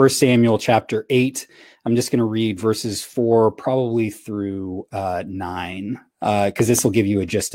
1 Samuel chapter 8. I'm just going to read verses 4 probably through uh, 9 because uh, this will give you a gist